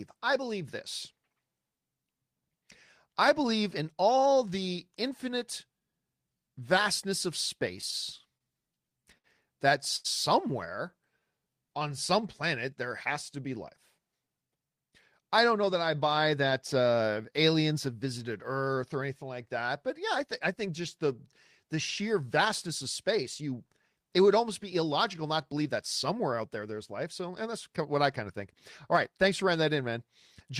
I believe this. I believe in all the infinite vastness of space that somewhere on some planet there has to be life. I don't know that I buy that uh, aliens have visited Earth or anything like that, but yeah, I think I think just the the sheer vastness of space, you it would almost be illogical not believe that somewhere out there there's life. So, and that's what I kind of think. All right, thanks for running that in, man.